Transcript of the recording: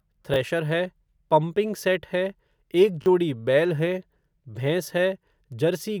thresher है, pumping set है, एक जोड़ी बैल हैं, भैंस है, जर्सी